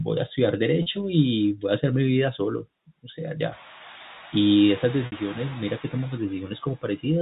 a estudiar derecho y voy a hacer mi vida solo. O sea, ya. Y esas decisiones, mira que toman pues, decisiones como parecidas